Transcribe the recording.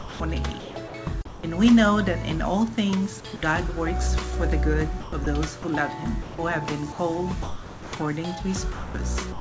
8:28, and we know that in all things God works for the good of those who love Him, who have been called according to His purpose.